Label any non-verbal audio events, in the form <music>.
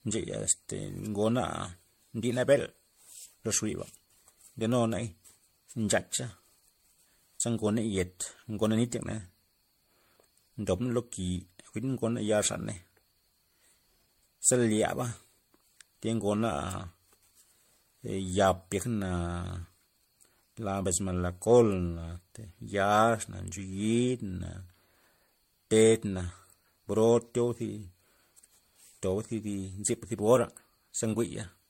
ncheya ngona ndina mbel, lo xbi'ba ndenu nay nchachay ze ngoney yet, ngomen nita loney, ndobney loki, jwi'n ngona ya' xaney ze lyaba', thia ngona <hesitation> yap yekney na, la mbesmen la kolna yaxna', ncheyidna', tedna' bro thi'oba zi toba' zi- zip ora' ze nguya',